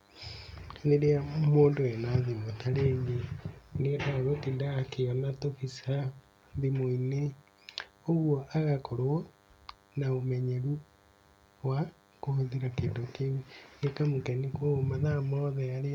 Rĩrĩa mundũ ena thimũ tarĩu niendaga gũtinda akĩona tũbica thimũ-inĩ, ũguo agakorwo na ũmenyeru wa kũhũthĩra kĩndũ kĩu, gĩkamũkenia koguo mathaa mothe